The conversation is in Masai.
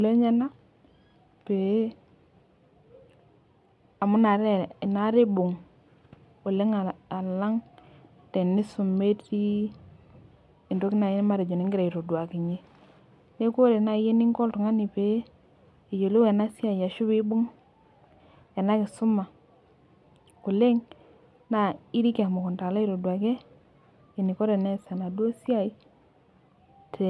enyenak. pee amu inakata eibung' oleng alang',tenisum metii entoki naaji matejo nigira aitoduakinye. neeku ore naaji eninko oltungani pee eyiolou ena siai ashu pee eibung' ena kisuma oleng, naa irik emukunta alo aitoduaki eneiko tenees enaduoo siai,